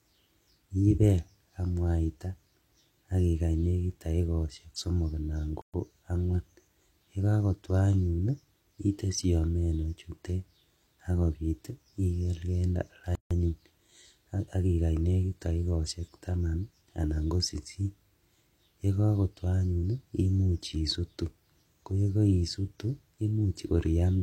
ibel ak mwaita ak ikany nekit dakikoshek somok ana ko angwan, yekokotwo anyun iteshi omeno ichutet sikobit ikelkel ak ikany nekit dakikoshek taman anan ko sisit, yekokotwo anyun ii imuch isutu koyekoisitu imuch kor iamde